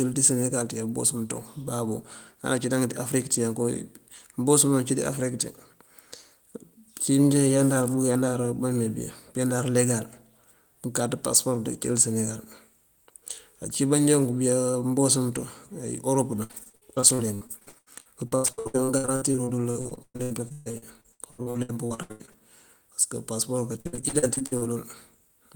ţí senegal ţí këyá mbos mëëntoŋ umbabú. Ŋal uncí ţank afërik ţí mbos máacíimi ţí afërik ţí. Uncí këëyandar bíyandaru bí meembí, bëyandar legal mëënkáaţ pasëpor díŋ këëncil dí senegal. Ací báajoonk bëyá mbos mëënţoŋ erop káanţas uleemp, kápasëpor káangárantirun ndël këëleemp akëkey uwala uleemp uwára wí. Pasëk pasëpor káancíwun indantitew ndël.